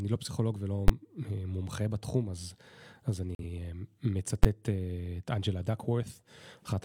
אני לא פסיכולוג ולא אה, מומחה בתחום, אז, אז אני אה, מצטט את אנג'לה דקוורת', אחת